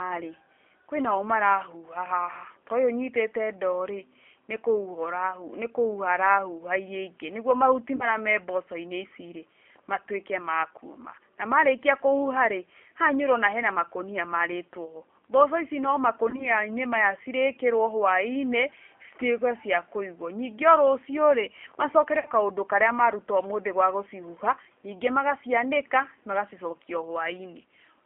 rĩ, kwĩnao marahuha haha, ta ũyũ ũnyitĩte ndoo rĩ, nĩ kũhuha arahuha iria ingĩ nĩguo mahuti marĩa me mboco-inĩ ici rĩ, matuĩke makuuma na marĩkia kũhuha rĩ, haha nĩ ũrona makũnia marĩtwo mboco ici no makũnia-inĩ maya cĩrĩkĩrwo hwainĩ, cĩtwĩke cia kũigwo nĩngĩ o rũciũ macokere kaũndũ karĩa matinda makĩruta ga gũcĩhuha ningĩ magacianĩka magacĩcokia o hwainĩ